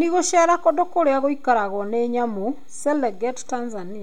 guceera kũndũ kurĩa gũikaragwo nĩ nyamũ, Serengeti Tanzania.